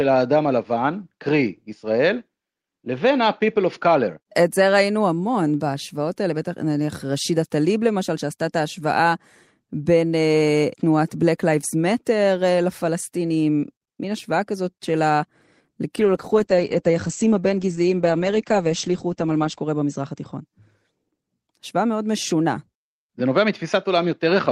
של האדם הלבן, קרי ישראל, לבין ה-people of color. את זה ראינו המון בהשוואות האלה, בטח נניח רשידה טליב למשל, שעשתה את ההשוואה בין uh, תנועת Black Lives Matter uh, לפלסטינים, מין השוואה כזאת של ה... כאילו לקחו את, ה, את היחסים הבין גזעיים באמריקה והשליכו אותם על מה שקורה במזרח התיכון. השוואה מאוד משונה. זה נובע מתפיסת עולם יותר רחבה,